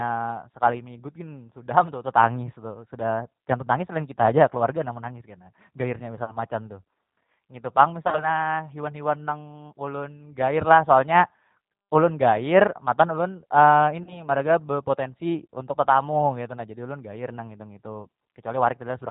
nya sekali meigut gin sudah am tu tetangis tu sudah yang tetangis lain kita haja keluarga nang menangis kena gair nya misal macan tu ngitu pang misalnya hiwan- hiwan nang ulun gair lah soalnya ulun gair matan ulun ini berpotensi untuk tetamu ketu na jadi ulun gair nang ketu ketu kecuali warik tu sudah